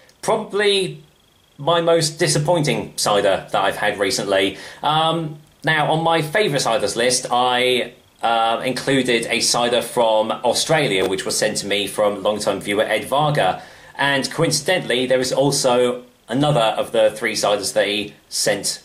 probably my most disappointing cider that I've had recently. Um, now, on my favourite ciders list, I uh, included a cider from Australia, which was sent to me from long-time viewer Ed Varga. And coincidentally, there is also another of the three ciders that he sent